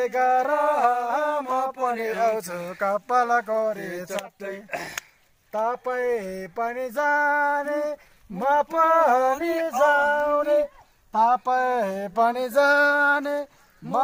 गर म पनि आउँछु कपाल गरे चट्टै तपाईँ पनि जाने म पनि जाउने तपाईँ पनि जाने म